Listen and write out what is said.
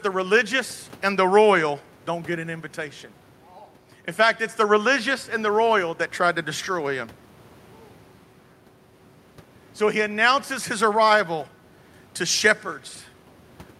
the religious and the royal don't get an invitation. In fact, it's the religious and the royal that tried to destroy him. So he announces his arrival to shepherds